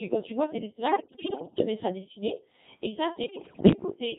tu quand tu vois ces dessins là t'as tout de suite envie de te mettre à dessiner et ça c'est du coup c'est